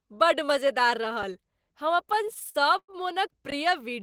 बड्ड मजेदार रहल। हम अपन सब मोनक प्रिय